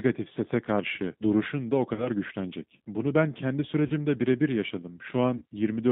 negatif sese karşı duruşun da o kadar güçlenecek. Bunu ben kendi sürecimde birebir yaşadım. Şu an 24